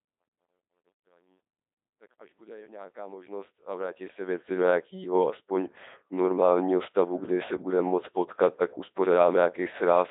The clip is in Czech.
prostě s tím hodně sraní, tak až bude nějaká možnost a vrátí se věci do nějakého aspoň normálního stavu, kdy se budeme moc potkat, tak uspořádáme nějaký sraz